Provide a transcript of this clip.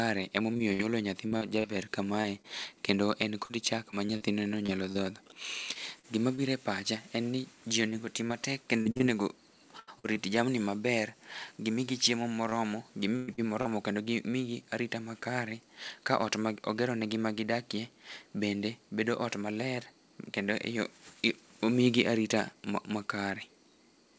makare emomiyo onyuolo nyathi majaber kamae kendo en kod chak ma nyathine no nyalo dhodho, gima biro e pacha en ni ji onego ti matek kendo ji onego orit jamni maber ,gimigi chiemo moromo gimigi pi moromo kendo gimigi arita makare ka ot mogero ne gi ma gi dakie bende bedo ot maler kendo omigi arita makare.